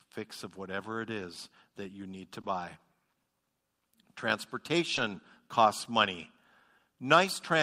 fix of whatever it is that you need to buy. Transportation costs money. Nice